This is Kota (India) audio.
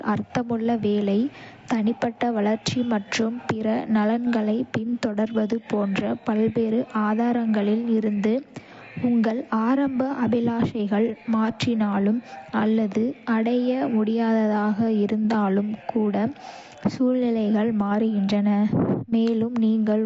அர்த்தமுள்ள வேலை, தனிப்பட்ட வளர்ச்சி மற்றும் பிற நலன்களைப் பின்தொடர்வது போன்ற பல்வேறு ஆதாரங்களில் இருந்து உங்கள் ஆரம்ப அபிலாஷைகள் மாறினாலும் அல்லது அடைய முடியாததாக இருந்தாலும் கூட. சூழ்நிலைகள் மாறுகின்றன, மேலும் நீங்கள்